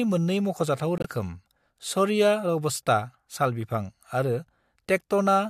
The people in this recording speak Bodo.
मोननै मख'जाथाव रोखोम दं - शोरिया रोबस्टा (साल बिफां) आरो टेक्टोना